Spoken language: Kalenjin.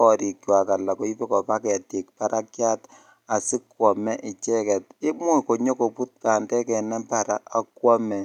korikwak alaa koibe kobaa ketik barakiat asikwome icheket, imuch konyo kobut bandek en imbar ak kwomee